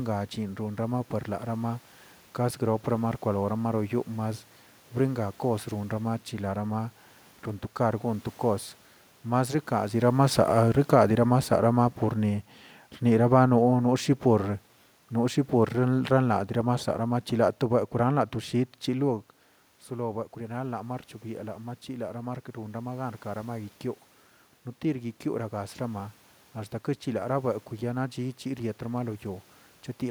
brengan chin ronrama parlarama kasgroproma rkwalorama royuu mas bringa kos ronramachilar' tontokargonꞌ koss masrika ziramasa rica diramasa' por ni, nirabano noshi por no shi por ral rala dramasa bmachilatoba wranla to shii chilog, solo bekwꞌnina amarcho bielaa machila lamarkə ronramagarka mayitioꞌ, notir guikior rasrama artakichilaa rabuekw yanachi guiiriata malooyoo chatiela